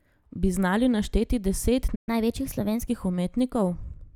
Bi znali našteti deset največjih slovenskih umetnikov?